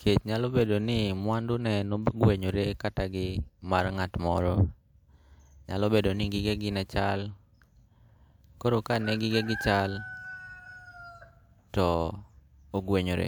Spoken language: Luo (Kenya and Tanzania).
nikech nyalo bedo ni mwandune ne ogwenyore kata gi mar nga't moro, nyalo bedo ni gigegi ne chal , koro ka ne gigegi ne chal to ogwenyore